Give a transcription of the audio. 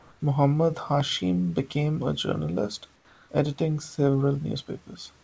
Mohammad Hashim became a journalist, editing several newspapers.